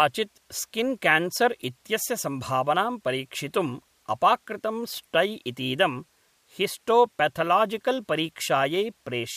कदाचित् स्किन्केन्सर् इत्यस्य सम्भावनां परीक्षितुम् अपाकृतं स्टै इतीदं हिस्टोपेथोलोजिकल् परीक्षायै प्रेष्यते।